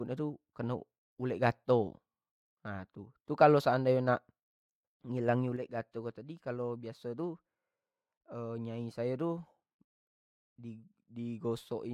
nyo tu keno ulek gato nah itu, itu kalo seandai nyo nak ngilangin ulek gato tadi kalo biaso nyo tadi tu nyai sayo tu di gosok